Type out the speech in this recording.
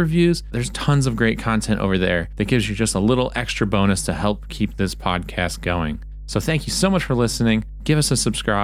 reviews, there's tons of great content over there that gives you just a little extra bonus to help keep this podcast going. So thank you so much for listening. Give us a subscribe,